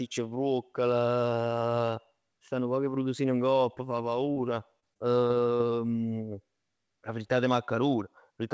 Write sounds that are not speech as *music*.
e vruoccl *hesitation* c' sta 'nu poc 'e petrusino ngopp fa paur, *hesitation* 'a frittat 'e maccarun, 'a frittat